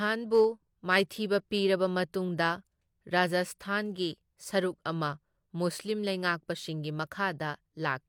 ꯆꯧꯍꯥꯟꯕꯨ ꯃꯥꯏꯊꯤꯕ ꯄꯤꯔꯕ ꯃꯇꯨꯡꯗ ꯔꯥꯖꯁꯊꯥꯟꯒꯤ ꯁꯔꯨꯛ ꯑꯃ ꯃꯨꯁꯂꯤꯝ ꯂꯩꯉꯥꯛꯄꯁꯤꯡꯒꯤ ꯃꯈꯥꯗ ꯂꯥꯛꯈꯤ꯫